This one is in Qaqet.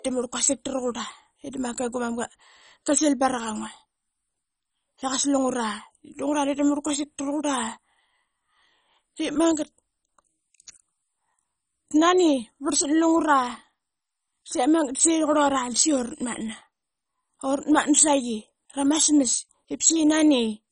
dangare quasik taraqura i da makai guman qausil bangua i lungura de da ngari quarik da su qurora da uratmatna sai ramas smas ip